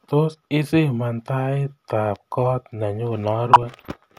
Tos isiman taitab koot nenyu narue